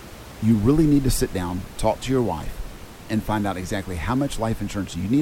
you really need to sit down, talk to your wife, and find out exactly how much life insurance you need